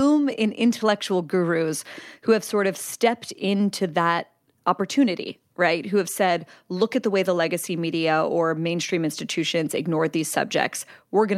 boom in intellectual gurus who have sort of stepped into that opportunity right, who have said, look at the way the legacy media or mainstream institutions ignored these subjects. We're going